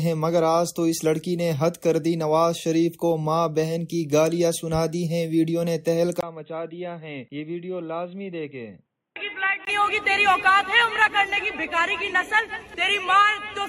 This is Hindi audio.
हैं मगर आज तो इस लड़की ने हद कर दी नवाज शरीफ को माँ बहन की गालियाँ सुना दी हैं वीडियो ने तहलका मचा दिया है ये वीडियो लाजमी देखे होगी तेरी औकात है उम्र करने की भिकारी की नस्ल तेरी माँ तो